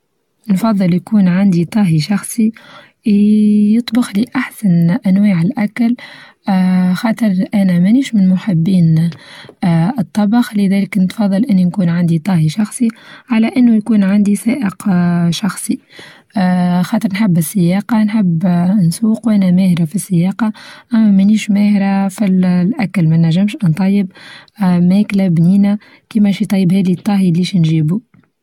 نفظل يكون عندي طاهي شخصي يطبخ لي أحسن أنواع الأكل خاطر أنا مانيش محبين آآ الطبخ، لذلك كنت نفظل إني يكون عندي طاهي شخصي على أنو يكون عندي سائق آآ شخصي، آآ خاطر نحب السياقة نحب آآ نسوق وأنا ماهرة في السياقة أنا مانيش ماهرة في الأكل مانچمش نطيب آآ ماكلة بنينة كيماش يطيب هاذى الطهى اللى نچيبو.